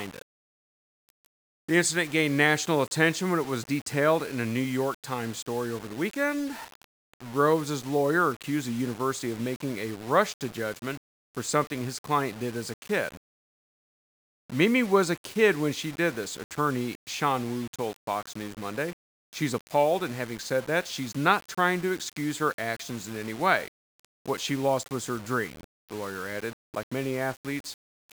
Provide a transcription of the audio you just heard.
it. The incident gained national attention when it was detailed in a New York Times story over the weekend. Groves' lawyer accused the university of making a rush to judgment for something his client did as a kid. Mimi was a kid when she did this, attorney Sean Wu told Fox News Monday. She's appalled, and having said that, she's not trying to excuse her actions in any way. What she lost was her dream, the lawyer added. Like many athletes,